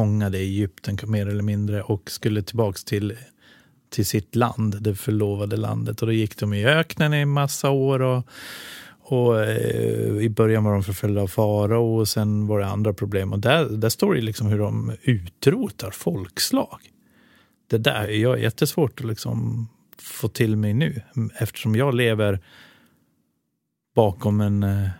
fångade i Egypten mer eller mindre och skulle tillbaka till, till sitt land, det förlovade landet. Och då gick de i öknen i massa år. och och eh, I början var de förföljda av farao och sen var det andra problem. Och där, där står det liksom hur de utrotar folkslag. Det där jag är jättesvårt att liksom få till mig nu eftersom jag lever bakom en, eh,